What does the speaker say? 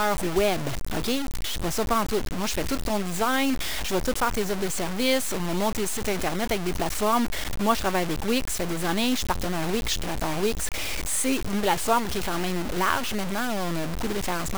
web. OK? Je ne suis pas ça en tout. Moi, je fais tout ton design, je vais tout faire tes offres de services, on va monter le site Internet avec des plateformes. Moi, je travaille avec Wix, ça fait des années, je suis partenaire Wix, je suis créateur Wix. C'est une plateforme qui est quand même large maintenant, on a beaucoup de référencements